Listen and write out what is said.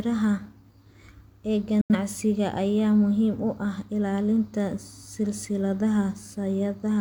beeraha ee ganacsiga ayaa muhiim u ah ilaalinta silsiladaha sahayda